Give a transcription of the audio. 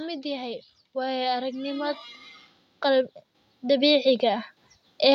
kamit yahay waya aragnima dabici aah